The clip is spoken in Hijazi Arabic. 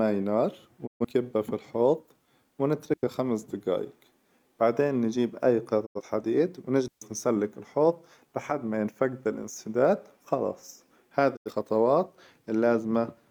ماي نار ونكبه في الحوظ ونتركه خمس دقايق ثم نظع أي قطعة حديد ونجلس نسلك الحوظ لحد ما ينفقد الإنسداد، وخلاص هذي الخطوات اللازمة